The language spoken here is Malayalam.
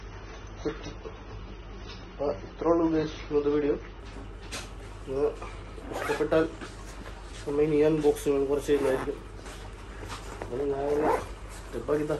ഉദ്ദേശിക്കുന്നത് വീഡിയോ ഇഷ്ടപ്പെട്ടാൽ നമ്മൾ ഇനി അൺബോക്സിങ്ങൾ കുറച്ച് ചെയ്യുന്നതായിരിക്കും അപ്പോൾ ഞാൻ സ്റ്റെപ്പാക്കിത്താ